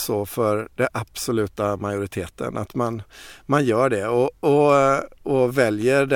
så för den absoluta majoriteten att man, man gör det och, och, eh, och väljer